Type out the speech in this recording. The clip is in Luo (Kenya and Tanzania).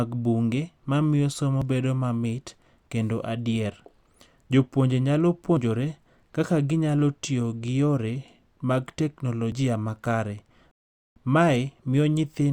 mag bunge mamiyo somo bedo mamit kendo adier. Jopuonje nyalo puonjore kaka ginyalo tiyo gi yore mag teknolojia makare. Mae miyo nyithindo